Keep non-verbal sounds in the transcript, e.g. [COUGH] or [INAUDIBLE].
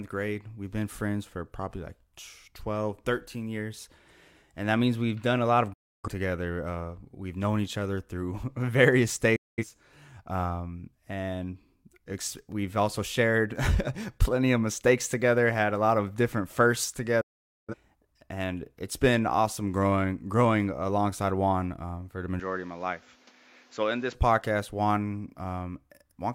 grade. We've been friends for probably like 12, 13 years. And that means we've done a lot of together. Uh, we've known each other through [LAUGHS] various stages. Um, and ex- we've also shared [LAUGHS] plenty of mistakes together, had a lot of different firsts together. And it's been awesome growing growing alongside Juan um, for the majority of my life. So in this podcast, Juan um, Juan